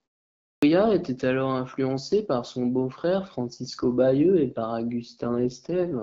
Goya était alors influencé par son beau-frère Francisco Bayeu et par Agustin Esteve.